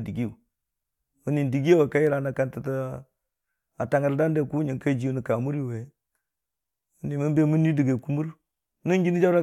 dəggi mənni dəggi kai yəra rə kantəta tangrə dande yəra rə jiwu nən ka muri we wʊni mən be mən nui daggi kʊmur nən jinii jaʊri